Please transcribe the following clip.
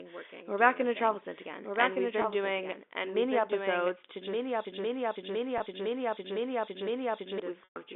working, doing our thing. And we're back in a travel stint again. And we've been doing mini episodes to just we've with you